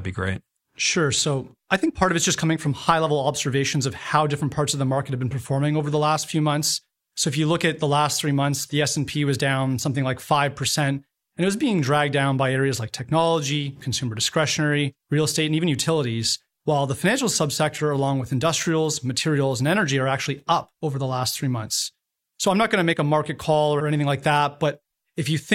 be great. Sure. So I think part of it's just coming from high level observations of how different parts of the market have been performing over the last few months. So if you look at the last 3 months, the S&P was down something like 5% and it was being dragged down by areas like technology, consumer discretionary, real estate and even utilities, while the financial subsector along with industrials, materials and energy are actually up over the last 3 months. So I'm not going to make a market call or anything like that, but if you think